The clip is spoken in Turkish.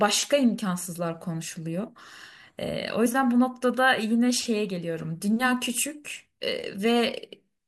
başka imkansızlar konuşuluyor. Ee, o yüzden bu noktada yine şeye geliyorum. Dünya küçük e, ve